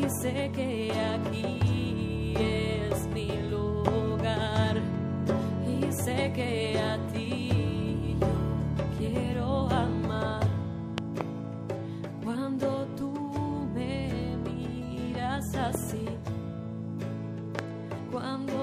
Aquí es mi lugar Y sé que a ti yo quiero amar. Cuando tú me miras así, cuando